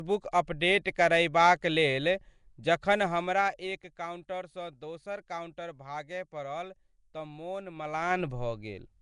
Update करयबाकलेल जखन हमरा एक काउन्टरसँ दोसर काउन्टर भागय पड़ल तँ मोन म्लान भ गेल।